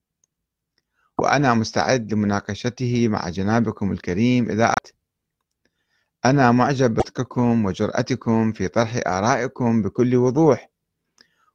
وأنا مستعد لمناقشته مع جنابكم الكريم إذا أردت أنا معجب بصدقكم وجرأتكم في طرح آرائكم بكل وضوح